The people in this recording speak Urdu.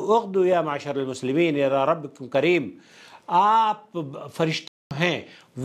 اغدو یا معشر المسلمین یا ربکم کریم آپ فرشتے ہیں